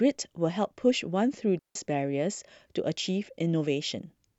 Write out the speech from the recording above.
grit will help push one through these barriers to achieve innovation